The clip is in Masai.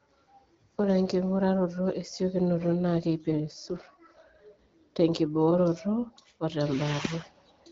Ore enking'uraroto esiokinoto naa keiperesut tenkibooroto otembaata.